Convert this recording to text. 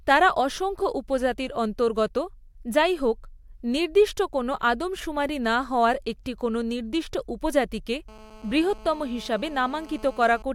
তারা অসংখ্য উপজাতির অন্তর্গত; যাইহোক, নির্দিষ্ট কোনও আদমশুমারি না হওয়ায় একটি কোনও নির্দিষ্ট উপজাতিকে বৃহত্তম হিসাবে নামাঙ্কিত করা